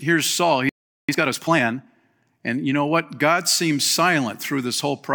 here's Saul. He's got his plan and you know what? God seems silent through this whole